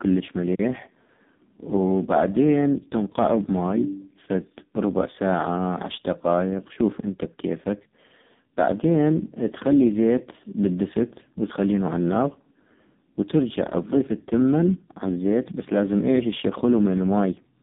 كلش مليح - ووبعدين تنقعو بماي فد ربع ساعة عشر دقايق، شوف انت بكيفك - بعدين تخلي زيت بالدست وتخلينو عالناغ -وترجع اتضيف التمن عالزيت، بس لازم ايش، تشخلو من الماي